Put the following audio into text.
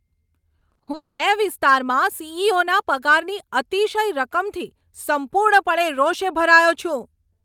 હું વિસ્તારમાં સી.ઈ.ઓ.ના પગારની અતિશય રકમથી સંપૂર્ણપણે રોષે ભરાયો છું.